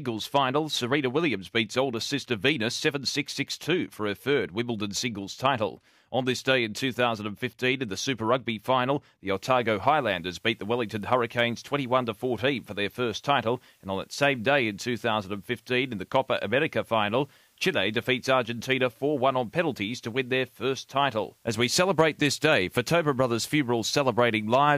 singles final, Serena Williams beats older sister Venus 7 6 6 2 for her third Wimbledon singles title. On this day in 2015, in the Super Rugby final, the Otago Highlanders beat the Wellington Hurricanes 21 14 for their first title. And on that same day in 2015, in the Copa America final, Chile defeats Argentina 4 1 on penalties to win their first title. As we celebrate this day, for Tobin Brothers Funerals Celebrating Lives,